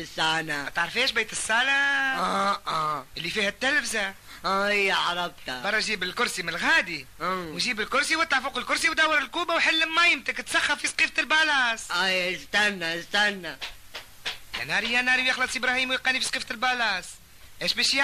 الصالة ما تعرفيش بيت الصالة اه اه اللي فيها التلفزة اه يا عرفتها برا جيب الكرسي من الغادي مم. آه. وجيب الكرسي وطلع فوق الكرسي ودور الكوبة وحل ميمتك تسخف في سقيفة البلاص اه استنى استنى يا ناري يا ناري ويخلص ابراهيم ويقاني في سقفة البلاص ايش باش